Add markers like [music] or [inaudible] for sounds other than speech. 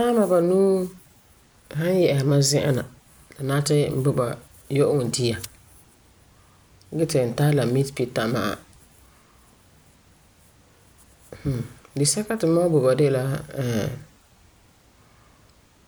saama banuu san yɛ'ɛsa mam zi'an na ti la nara ti n bo yu'uŋɔ dia ge ti n tara la mitepita ma'a. Hmm, disɛka ti mam wan bo ba de la [hesitation] bunɔ